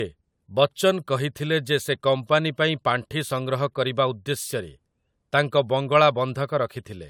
ବଚ୍ଚନ୍ କହିଥିଲେ ଯେ ସେ କମ୍ପାନୀ ପାଇଁ ପାଣ୍ଠି ସଂଗ୍ରହ କରିବା ଉଦ୍ଦେଶ୍ୟରେ ତାଙ୍କ ବଙ୍ଗଳା ବନ୍ଧକ ରଖିଥିଲେ ।